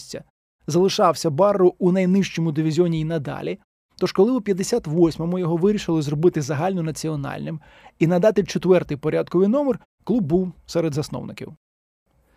місця. Залишався Барру у найнижчому дивізіоні й надалі. Тож, коли у 58-му його вирішили зробити загальнонаціональним і надати четвертий порядковий номер, клуб був серед засновників.